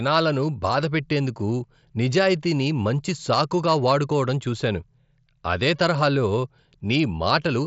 జనాలను బాధపెట్టేందుకు నిజాయితీని మంచి సాకుగా వాడుకోవడం చూశాను, అదే తరహాలో, నీ మాటలు